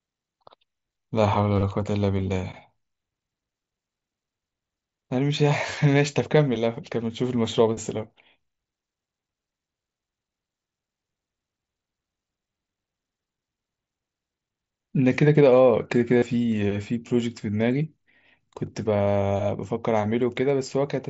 لا حول ولا قوة إلا بالله أنا مش ماشي طب كمل الأول كمل شوف المشروع بس الأول إن كده كده أه كده كده في في بروجكت في دماغي كنت ب... بفكر أعمله وكده بس هو كانت